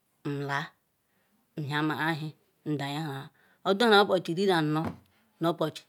nlan nhiamaewhi nduheha oduha obuchi Irinano nu obuchi